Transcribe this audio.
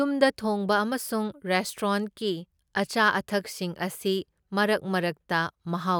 ꯌꯨꯝꯗ ꯊꯣꯡꯕ ꯑꯃꯁꯨꯡ ꯔꯦꯁꯇ꯭ꯔꯣꯟꯠꯀꯤ ꯑꯆꯥ ꯑꯊꯛꯁꯤꯡ ꯑꯁꯤ ꯃꯔꯛ ꯃꯔꯛꯇ ꯃꯍꯥꯎ